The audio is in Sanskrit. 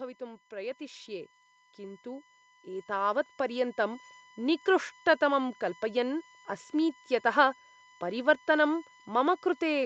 भवितुं प्रयतिष्ये, किन्तु एतावत्पर्यन्तं निकृष्टतमं कल्पयन् अस्मीत्यतः परिवर्तनं मम कृते